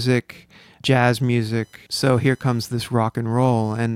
music, jazz music. So here comes this rock and roll, and